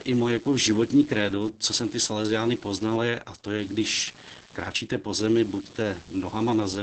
i moje jako životní krédo, co jsem ty Salesiány poznal je, a to je, když kráčíte po zemi, buďte nohama na